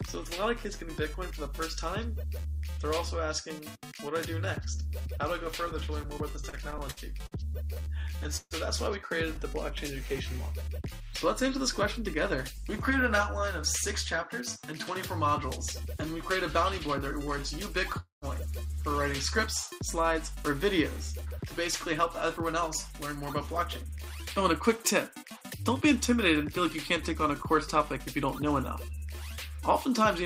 So with a lot of kids getting Bitcoin for the first time, they're also asking, what do I do next? How do I go further to learn more about this technology? And so that's why we created the blockchain education model. So let's answer this question together. We've created an outline of six chapters and 24 modules, and we create a bounty board that rewards you Bitcoin for writing scripts, slides, or videos to basically help everyone else learn more about blockchain. Oh, and a quick tip. Don't be intimidated and feel like you can't take on a course topic if you don't know enough. Oftentimes, the